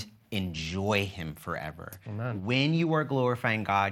enjoy Him forever. Amen. When you are glorifying God,